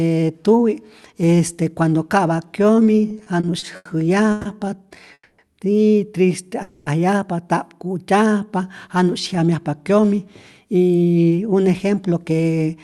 je tuwi', este cuando ka'pa kyomi janu'sy jäyajpat jii triste'ayajpa nta'p ku'tyajpa, janu'sy jyamyajpa kyomi yyy un ejemplo que ke